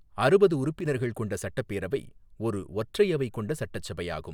அறுபது உறுப்பினர்கள் கொண்ட சட்டப்பேரவை ஒரு ஒற்றையவை கொண்ட சட்டச்சபையாகும்.